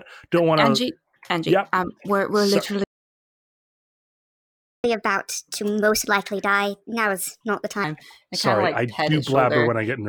don't want to. Angie, Angie, Yeah, um, we're we're literally about to most likely die. Now is not the time. I sorry, like I do blabber shoulder. when I get